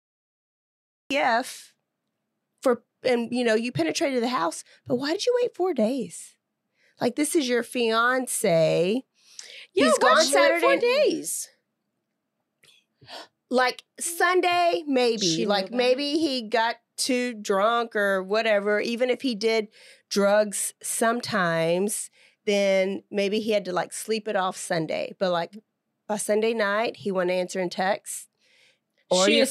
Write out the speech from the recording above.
april dtf for and you know you penetrated the house but why did you wait four days like this is your fiance yeah, he's gone Saturday. Four days. Like Sunday, maybe. She like maybe he got too drunk or whatever. Even if he did drugs sometimes, then maybe he had to like sleep it off Sunday. But like by Sunday night, he would not answering texts. Or she your